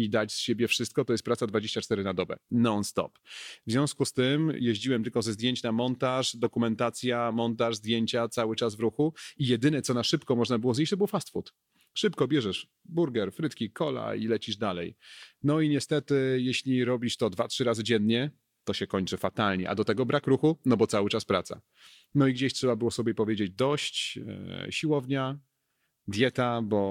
i dać z siebie wszystko, to jest praca 24 na dobę, non-stop. W związku z tym jeździłem tylko ze zdjęć na montaż, dokumentacja, montaż, zdjęcia cały czas w ruchu i jedyne, co na szybko można było zjeść, to było fast food. Szybko bierzesz burger, frytki, kola i lecisz dalej. No i niestety, jeśli robisz to 2-3 razy dziennie, to się kończy fatalnie, a do tego brak ruchu, no bo cały czas praca. No i gdzieś trzeba było sobie powiedzieć dość, e, siłownia, dieta, bo